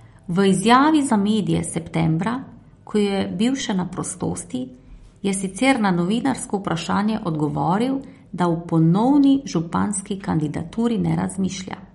V izjavi za medije septembra, ko je bil še na prostosti, je sicer na novinarsko vprašanje odgovoril, da o ponovni županski kandidaturi ne razmišlja.